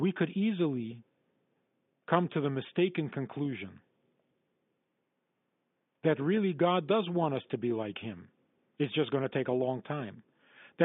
we could easily come to the mistaken conclusion that really God does want us to be like him. It's just going to take a long time.